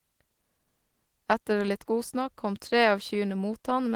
Etter litt godsnakk kom tre av kyrne mot han,